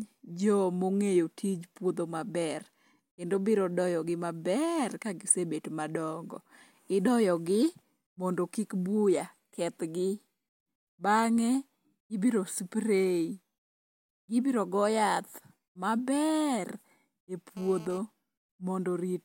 jomong'eyo tij puodho maber kendo biro doyogi maber kagisebet madongo. Idoyogi mondo kik buya kethgi, bang'e ibiro spray, ibro go yath maber e puodho mondo orit